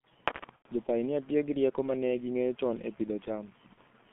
Jopainia tiyo gi rieko ma ne ging'eyo chon e pidho cham.